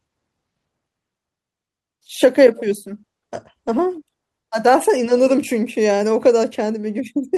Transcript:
Şaka yapıyorsun. A- Aha. Ha, dersen inanırım çünkü yani o kadar kendime güveniyorum.